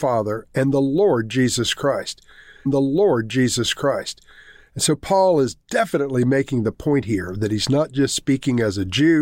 Father and the Lord Jesus Christ. And so Paul is definitely making the point here that he's not just speaking as a Jew,